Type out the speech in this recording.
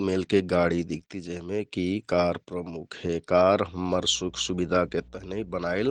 मेलके गाडी दिख्ति जेहमेकि कार प्रमुख हे । कार हम्मर सुख, सुबिधाके तहनि बनाइल